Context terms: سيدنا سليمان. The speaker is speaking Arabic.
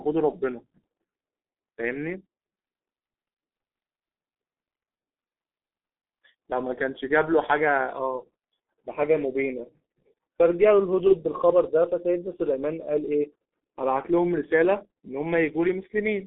يعبدوا ربنا فاهمني؟ لو ما كانش جاب له حاجة اه حاجة مبينة فرجع له الهدود بالخبر ده فسيدنا سليمان قال ايه هبعت لهم رسالة ان هم يجوا لي مسلمين